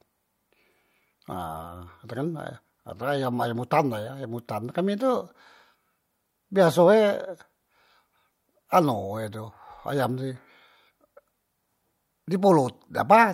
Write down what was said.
ha tu kan, ayam ayam utan la yo ayam utan, kami tu biaso e anu he tu ayam tu di polot dapat,